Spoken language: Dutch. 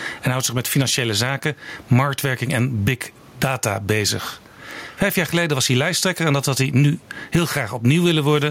en houdt zich met financiële zaken, marktwerking en big data bezig. Vijf jaar geleden was hij lijsttrekker en dat had hij nu heel graag opnieuw willen worden.